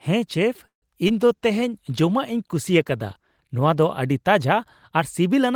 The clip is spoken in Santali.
ᱦᱮᱸ, ᱪᱮᱯᱷ, ᱤᱧ ᱫᱚ ᱛᱮᱦᱮᱧ ᱡᱚᱢᱟᱜ ᱤᱧ ᱠᱩᱥᱤᱭᱟᱠᱟᱫᱟ ᱾ ᱱᱚᱶᱟ ᱫᱚ ᱟᱹᱰᱤ ᱛᱟᱡᱟ ᱟᱨ ᱥᱤᱵᱤᱞ